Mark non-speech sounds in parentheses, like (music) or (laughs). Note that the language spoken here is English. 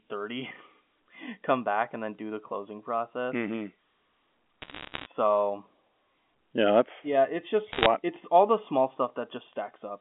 8:30, (laughs) come back and then do the closing process. Mm-hmm. So yeah, that's Yeah, it's just it's all the small stuff that just stacks up.